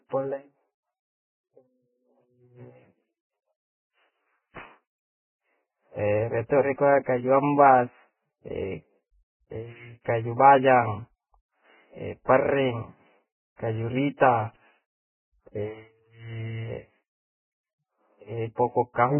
poleng reto'de kua kaju ambas, kaju bajang, parreng, kaju ritta, pokok